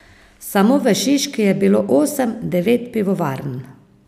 Samo v Šiški je bilo osem, devet pivovarn.